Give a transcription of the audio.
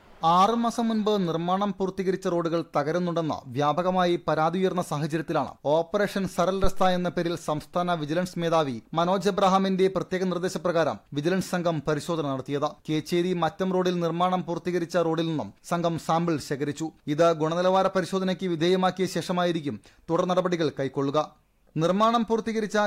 ആറ് മാസം മുൻപ് നിർമ്മാണം പൂർത്തീകരിച്ച റോഡുകൾ തകരുന്നുണ്ടെന്ന വ്യാപകമായി പരാതി ഉയർന്ന സാഹചര്യത്തിലാണ് ഓപ്പറേഷൻ സരൽ രസ്ത എന്ന പേരിൽ സംസ്ഥാന വിജിലൻസ് മേധാവി മനോജ് എബ്രഹാമിന്റെ പ്രത്യേക നിർദ്ദേശപ്രകാരം വിജിലൻസ് സംഘം പരിശോധന നടത്തിയത് കേച്ചേരി മറ്റം റോഡിൽ നിർമ്മാണം പൂർത്തീകരിച്ച റോഡിൽ നിന്നും സംഘം സാമ്പിൾ ശേഖരിച്ചു ഇത് ഗുണനിലവാര പരിശോധനയ്ക്ക് വിധേയമാക്കിയ ശേഷമായിരിക്കും തുടർ നടപടികൾ കൈക്കൊള്ളുക നിർമ്മാണം പൂർത്തീകരിച്ച